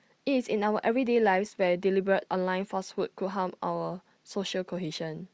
IT is in our everyday lives where deliberate online falsehoods could harm our social cohesion